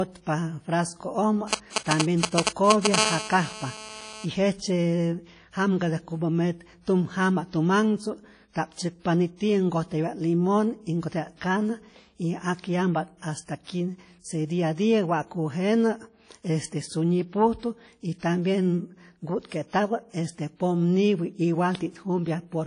nkojta frasco'ojmä tambien tokopya, jakajpa y jejtzye jamkätäjkupä metz tum jama, tumanh tzu', nta'p tzyäkpa nitiyä, nkojtapya't limon y nkojtapya't kana y ak yampa't hasta quince dia diyä wa'ku jenä' este sunyi pujtu y tambien nku'tke'tapä't este pomniwi igualti't jumpya por